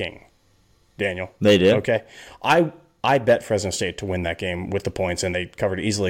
Daniel, they did. Okay, I I bet Fresno State to win that game with the points, and they covered easily.